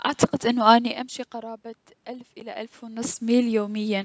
اعتقد انو اني امشي بقرابة الف الى الف و نص ميل يوميا.